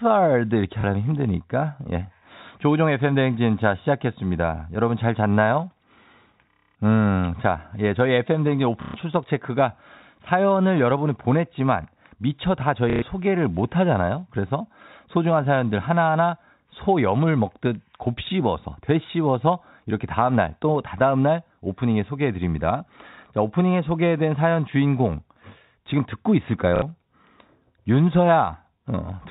Third 이렇게 하려면 힘드니까 예. 조우종 FM 대행진 자 시작했습니다. 여러분 잘 잤나요? 음, 자, 예, 저희 FM 대행진 오프닝 출석 체크가 사연을 여러분이 보냈지만 미처 다 저희가 소개를 못 하잖아요. 그래서 소중한 사연들 하나하나 소염을 먹듯 곱씹어서 되씹어서 이렇게 다음날 또 다다음날 오프닝에 소개해 드립니다. 오프닝에 소개된 사연 주인공 지금 듣고 있을까요? 윤서야 어,